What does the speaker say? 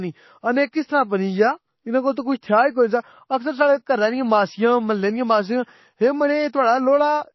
ہونی آخنے اے کس طرح بنی گیا اناں کول تے کش تھیا ای کچھ نہ اکثر ساڑے محلّے نیاں ماسیاں, اے ماڑے تھواڑا لوڑا